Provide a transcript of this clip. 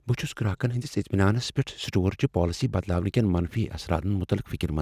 بہٕ چُھس گراكن ہندِس اطمیناننس پٮ۪ٹھ سٹور چہِ پالسی بدلاونہٕ کین منفی اثراتن مطلق فکر